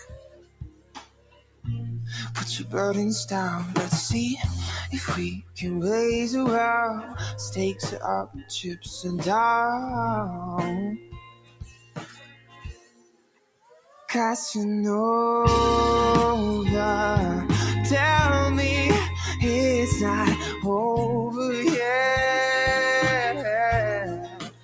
Put your burdens down, let's see if we can raise a row Stakes are up, chips and down Casanova Tell me it's not over yet